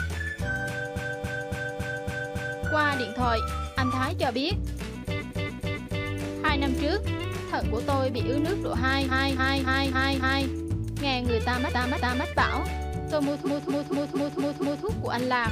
Qua điện thoại, anh Thái cho biết, hai năm trước, thận của tôi bị ứ nước độ 2. Nghe người ta mách bảo, tôi mua thuốc của anh Lạc